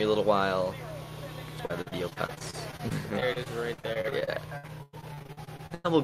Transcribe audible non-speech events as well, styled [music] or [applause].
me a little while. That's why the video cuts. there it [laughs] is right there. Yeah. Now we'll